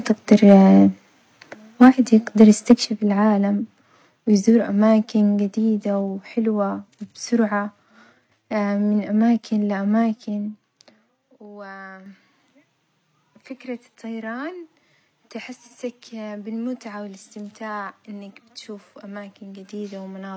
تقدر الواحد يقدر يستكشف العالم، ويزور أماكن جدديدة وحلوة وبسرعة من أماكن لأماكن وفكر الطيران تحسسك بالمتعة والإستمتاع إنك بتشوف أماكن جديدة ومناظر